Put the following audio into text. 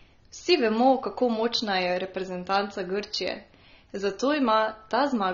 "Vsi vemo, kako močna je reprezentanca Grčije, zato ima ta zmaga